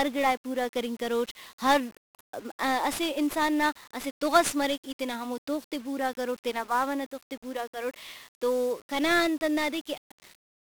گڑائے پورا کرنگ کروٹ ہر اسہ انسان نا اسہ تُغ ئس مریک ای تینا ہمو تُغ تے پورا کروٹ تینا باوہ نا تُغ تے پورا کروٹ تو کنا انت ہندادے کہ